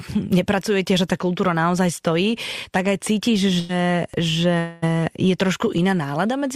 nepracujete, že tá kultúra naozaj stojí, tak aj cítiš, že, že je trošku iná nálada medzi